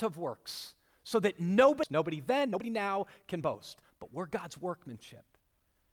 of works, so that nobody Nobody then, nobody now can boast but we're God's workmanship,